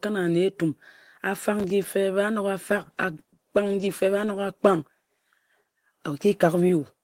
okǝn ane etum, afak, anok afak, akpang. Oki kak biyue.